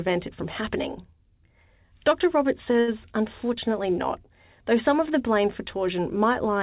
prevent it from happening? Dr. Roberts says, unfortunately not, though some of the blame for torsion might lie